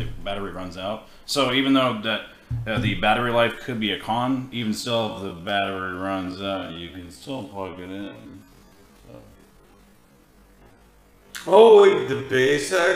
battery runs out. So even though that uh, the battery life could be a con, even still, if the battery runs out, you can still plug it in. So. Oh wait, the base